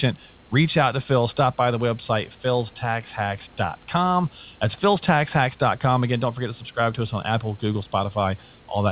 reach out to Phil. Stop by the website, philstaxhacks.com. That's philstaxhacks.com. Again, don't forget to subscribe to us on Apple, Google, Spotify, all that